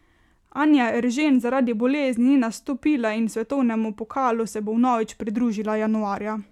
Anja Eržen zaradi bolezni ni nastopila in svetovnemu pokalu se bo vnovič pridružila januarja.